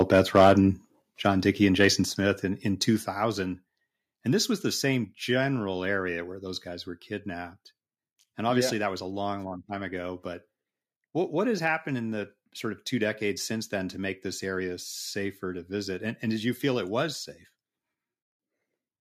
Beth Rodden, John Dickey, and Jason Smith in, in 2000. And this was the same general area where those guys were kidnapped. And obviously, yeah. that was a long, long time ago. But what, what has happened in the sort of two decades since then to make this area safer to visit? And, and did you feel it was safe?